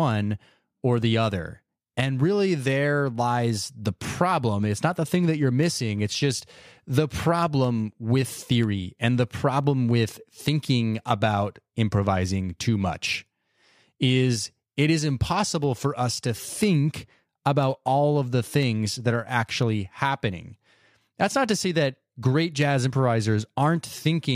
one, or the other. And really, there lies the problem. It's not the thing that you're missing, it's just the problem with theory and the problem with thinking about improvising too much is it is impossible for us to think about all of the things that are actually happening. That's not to say that great jazz improvisers aren't thinking